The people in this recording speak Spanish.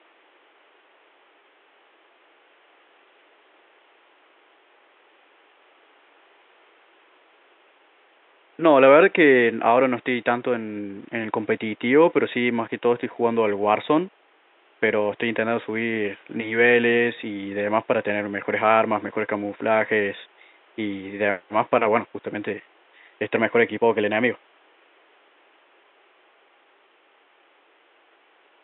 No, la verdad que ahora no estoy tanto en, en el competitivo, pero sí, más que todo estoy jugando al Warzone, pero estoy intentando subir niveles y demás para tener mejores armas, mejores camuflajes y demás para, bueno, justamente estar mejor equipado que el enemigo.